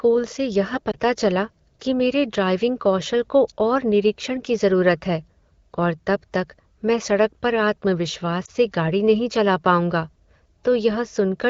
school से यह पता चला कि मेरे ड्राइविंग कौशल को और निरीक्षण की ज़रूरत है और तब तक मैं सड़क पर आत्मविश्वास से गाड़ी नहीं चला पाऊंगा, तो यह सुन कर